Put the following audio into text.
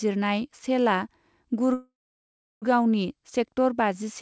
नायबिजिरनाय सेलआ गुड़गांवनि सेक्टर बाजिसेआव